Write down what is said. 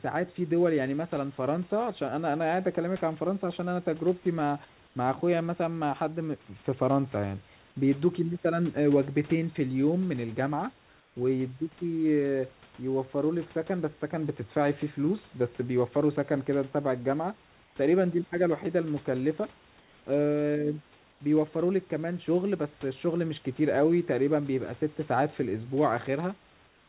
وساعات في دول يعني مثلا فرنسا عشان انا انا قاعد اكلمك عن فرنسا عشان انا تجربتي مع مع اخويا مثلا مع حد م- في فرنسا يعني بيدوكي مثلا آه، وجبتين في اليوم من الجامعة ويدوكي آه، يوفروا لك سكن بس سكن بتدفعي فيه فلوس بس بيوفروا سكن كده تبع الجامعة تقريبا دي الحاجة الوحيدة المكلفة آه، بيوفروا لك كمان شغل بس الشغل مش كتير قوي تقريبا بيبقى ست ساعات في الأسبوع آخرها